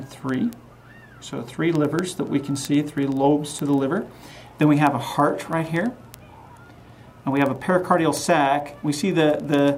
three. So three livers that we can see, three lobes to the liver. Then we have a heart right here. And we have a pericardial sac. We see the, the,